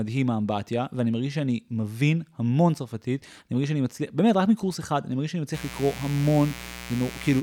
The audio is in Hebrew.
המדהים האמבטיה, ואני מרגיש שאני מבין המון צרפתית, אני מרגיש שאני מצליח, באמת, רק מקורס אחד, אני מרגיש שאני מצליח לקרוא המון, זה נור, כאילו,